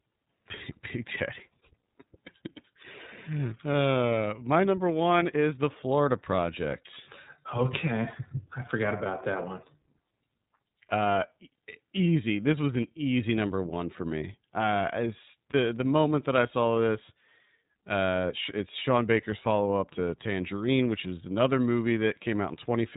big daddy Uh, my number one is the Florida Project. Okay, I forgot about that one. Uh, easy. This was an easy number one for me. Uh, as the the moment that I saw this, uh, it's Sean Baker's follow up to Tangerine, which is another movie that came out in